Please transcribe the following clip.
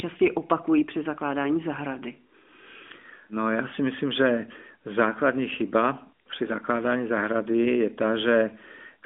nejčastěji opakují při zakládání zahrady? No já si myslím, že základní chyba při zakládání zahrady je ta, že